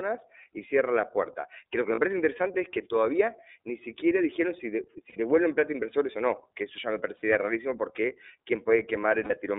y cierra la puerta. Que lo que me parece interesante es que todavía ni siquiera dijeron si, devuelven plata a inversores o no. Que eso ya me parecería rarísimo porque ¿quién puede quemar en